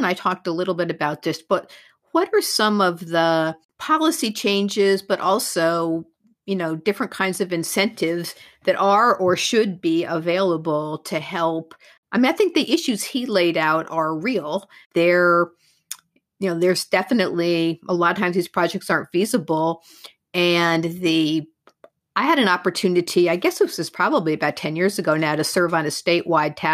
and I talked a little bit about this, but what are some of the policy changes, but also you know different kinds of incentives that are or should be available to help I mean, I think the issues he laid out are real. They're, you know, there's definitely a lot of times these projects aren't feasible. And the, I had an opportunity, I guess this was probably about 10 years ago now, to serve on a statewide